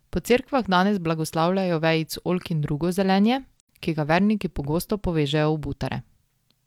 Po cerkvah danes blagoslavljajo vejic oljk in drugo zelenje, ki ga verniki pogosto povežejo v butare.